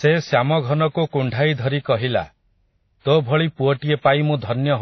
ସେ ଶ୍ୟାମଘନକୁ କୁଣ୍ଢାଇ ଧରି କହିଲା, ତୋ ଭଳି ପୁଅଟିଏ ପାଇ ମୁଁ ଧନ୍ୟ